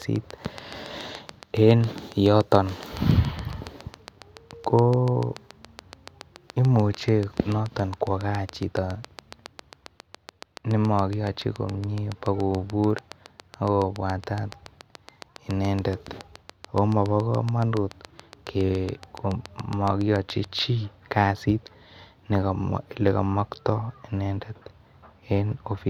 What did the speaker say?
en yoton ko imuche kwo gaa chito nemokiyochi komnye kobur akopwatat inendet mobokomonut nemokiyochi chi kasit nogomoche inendet en